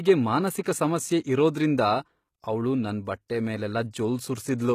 ಮಾನಸಿಕ ಸಮಸ್ಯೆ ಇರೋದ್ರಿಂದ ಅವ್ಳು ನನ್ ಬಟ್ಟೆ ಮೇಲೆಲ್ಲ ಜೊಲ್ಲ್ ಸುರ್ಸಿದ್ಳು.